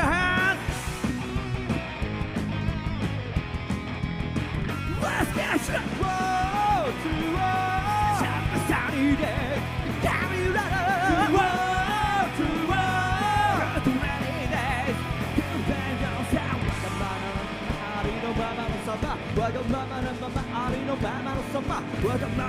わがままなままありのままのさまわがま